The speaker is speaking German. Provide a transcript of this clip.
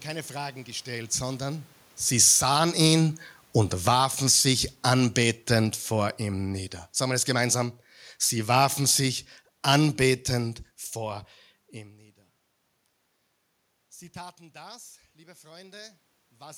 keine Fragen gestellt, sondern sie sahen ihn und warfen sich anbetend vor ihm nieder. Sagen wir das gemeinsam. Sie warfen sich anbetend vor ihm nieder. Sie taten das, liebe Freunde, was